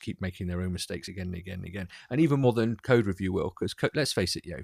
keep making their own mistakes again and again and again. And even more than code review will, because co- let's face it, yeah,